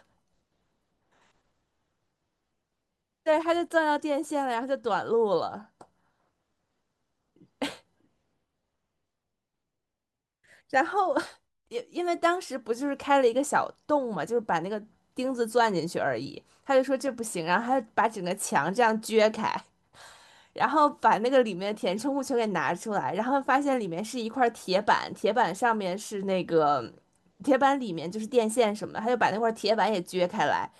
对，他就钻到电线了，然后就短路了。然后 因因为当时不就是开了一个小洞嘛，就是把那个钉子钻进去而已。他就说这不行，然后他就把整个墙这样撅开。然后把那个里面填充物全给拿出来，然后发现里面是一块铁板，铁板上面是那个铁板里面就是电线什么的，他就把那块铁板也撅开来，